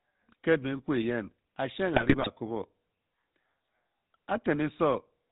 bengua eyen a-seng a-ri ba tobo, a-ten eso